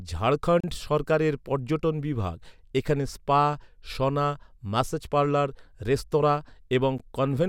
ঝাড়খণ্ড সরকারের পর্যটন বিভাগ এখানে spa, sauna, massage parlour, restaurant এবং কনভেনশন